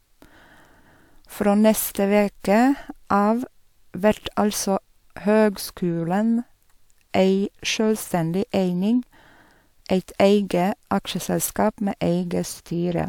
Frå neste veke av vert altså høgskulen ei sjølvstendig eining, eit eige aksjeselskap med eige styre.